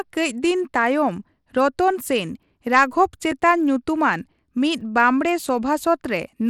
ᱠᱟᱹᱪ ᱫᱤᱱ ᱛᱟᱭᱚᱢ ᱨᱚᱛᱚᱱ ᱥᱮᱱ ᱨᱟᱜᱷᱚᱵ ᱪᱮᱛᱚᱱ ᱧᱩᱛᱩᱢᱟᱱ ᱢᱤᱫ ᱵᱟᱸᱵᱬᱮ ᱥᱚᱵᱷᱟᱥᱚᱫ ᱨᱮ